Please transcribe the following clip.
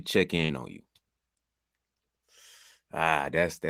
check in on you? Ah, that's that's